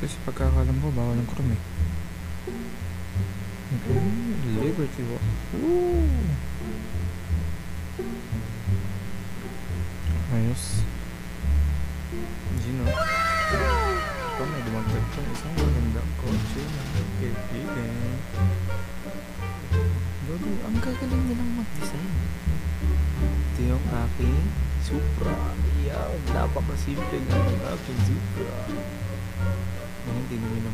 Kasi pagkakalam ko, bawal yung Chrome eh. Okay, Liberty Walk. Ooh. Ayos. Gino. Ito may dumagdag pang isang magandang kotse Okay, kaibigan. Lodi, ang gagaling nilang mag-design. Ito yung aking Supra. Yan, napakasimple lang ng aking Supra. Yan, tinan nyo